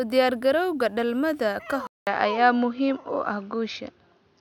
U diyaargarowga dhalmada ka hor ayaa muhiim u ah guusha.